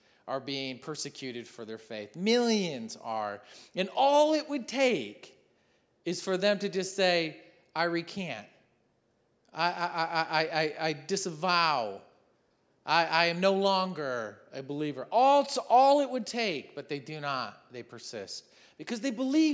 are being persecuted for their faith, millions are. And all it would take is for them to just say, I recant. I, I, I, I, disavow. I, I am no longer a believer. All, all it would take, but they do not. They persist because they believe